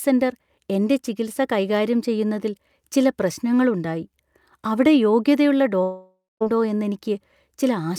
Centre‍ എന്‍റെ ചികിത്സ കൈകാര്യം ചെയ്യുന്നതിൽ ചില പ്രശ്നങ്ങളുണ്ടായി. അവിടെ യോഗ്യതയുള്ള ഡോക്ടർമാരുണ്ടോ എന്നെനിക്ക് ചില